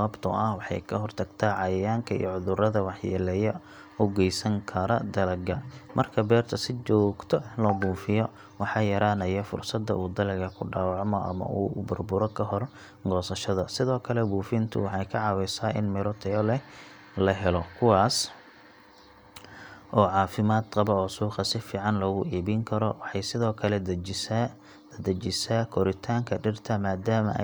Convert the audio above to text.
sababtoo ah waxay ka hortagtaa cayayaanka iyo cudurrada waxyeellada u geysan kara dalagga. Marka beerta si joogto ah loo buufiyo, waxaa yaraanaya fursadda uu dalagga ku dhaawacmo ama uu u burburo kahor goosashada. Sidoo kale buufintu waxay ka caawisaa in miro tayo leh la helo, kuwaas oo caafimaad qaba oo suuqa si fiican loogu iibin karo. Waxay sidoo kale dedejisaa koritaanka dhirta maadaama